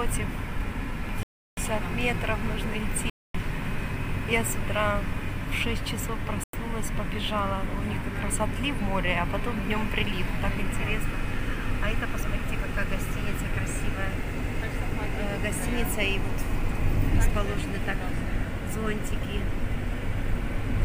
50 метров нужно идти. Я с утра в 6 часов проснулась, побежала. У них как раз отлив моря, а потом днем прилив. Так интересно. А это, посмотрите, какая гостиница красивая. Э, гостиница и вот расположены так зонтики